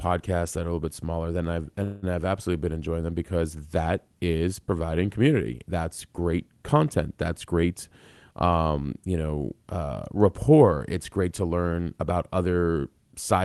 podcasts that are a little bit smaller than I've and I've absolutely been enjoying them because that is providing community. That's great content. That's great, um, you know, uh, rapport. It's great to learn about other sides